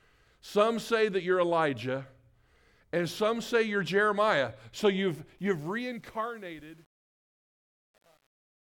Some say that you're Elijah. And some say you're Jeremiah. So you've, you've reincarnated uh, these